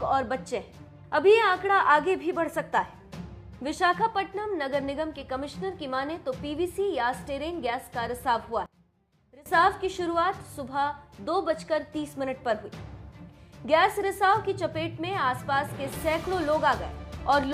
और बच्चे हैं अभी ये आंकड़ा आगे भी बढ़ सकता है विशाखापट्टनम नगर निगम के कमिश्नर की माने तो पीवीसी या स्टेरिन गैस का रिसाव हुआ है रिसाव की शुरुआत सुबह दो बजकर तीस मिनट पर हुई गैस रिसाव की चपेट में आसपास के सैकड़ों लोग आ गए और